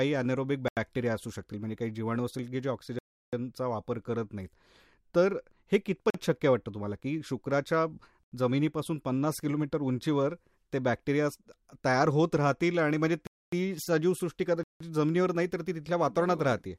काही anaerobic bacteria असू शकतील म्हणजे काही जीवाणू असतील की जे ऑक्सिजनचा वापर करत नाहीत तर हे कितपत शक्य वाटतं तुम्हाला की शुक्राच्या जमिनीपासून पन्नास किलोमीटर उंचीवर ते बॅक्टेरिया तयार होत राहतील आणि म्हणजे ती सजीवसृष्टी कदाचित जमिनीवर नाही तर ती तिथल्या वातावरणात राहते